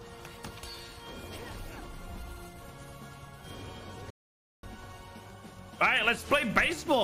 All right, let's play baseball